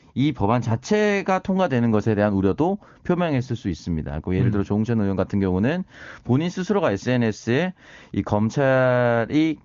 이 법안 자체가 통과되는 것에 대한 우려도 표명했을 수 있습니다. 그 예를 음. 들어 조홍천 의원 같은 경우는 본인 스스로가 SNS에 이 검찰이